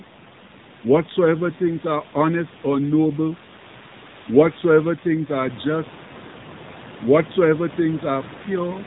whatsoever things are honest or noble, whatsoever things are just, whatsoever things are pure,